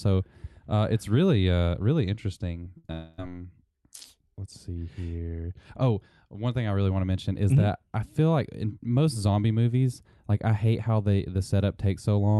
So uh, it's really uh, really interesting. Um, let's see here. Oh, one thing I really want to mention is mm-hmm. that I feel like in most zombie movies, like I hate how they the setup takes so long,